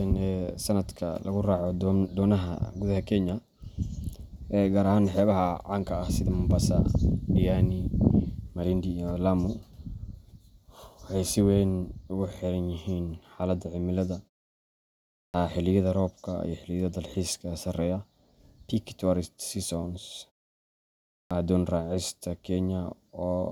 ee sannadka lagu raaco doonaha gudaha Kenya gaar ahaan xeebaha caanka ah sida Mombasa, Diani, Malindi, iyo Lamu waxay si weyn ugu xiran yihiin xaaladda cimilada, xilliyada roobka, iyo xilliyada dalxiiska sareeya peak tourist seasons. Doon raacista Kenya,